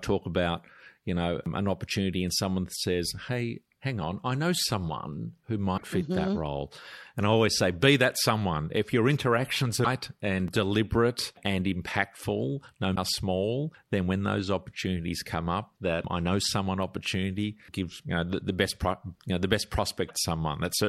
talk about you know, um, an opportunity and someone says, hey, hang on, I know someone who might fit mm-hmm. that role. And I always say, be that someone. If your interactions right and deliberate and impactful, no small, then when those opportunities come up, that I know someone opportunity gives you know, the, the, best pro- you know, the best prospect that someone. That's certainly